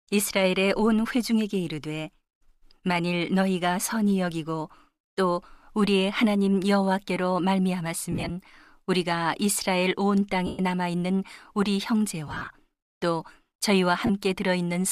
이스라엘의 온 회중에게 이르되 만일 너희가 선히 여기고 또 우리의 하나님 여호와께로 말미암았으면 우리가 이스라엘 온 땅에 남아 있는 우리 형제와 또 저희와 함께 들어 있는